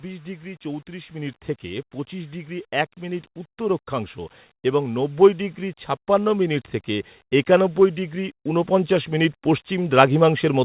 degree চৌত্রিশ minute’ থেকে পঁচিশ ডিগ্রী এক মিনিট’ উত্তর অক্ষাংশ এবং নব্বই ডিগ্রী ছাপান্ন মিনিট থেকে একানব্বই ডিগ্রী ঊনপঞ্চাশ মিনিট’ পশ্চিম দ্রাঘিমাংশের মধ্যে